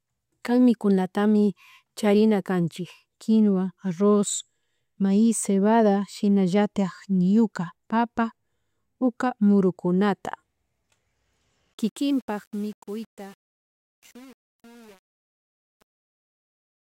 kan mikunatami charina kanchik, kinua, arroz, maiz, cebada shinallatak yuka, papa, puka murukunata, kikinpak mikuyta shuk chuya yakuwammi